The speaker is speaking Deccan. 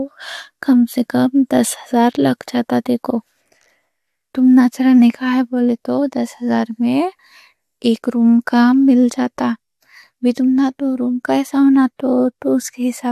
کم سے کم دس ہزار لگ جاتا۔ دیکھو تمنا رہنے کا ہے بولے تو دس ہزار میں ایک روم کا مل جاتا۔ بھی تمنا روم کا ایسا ہونا تو اُس کے حساب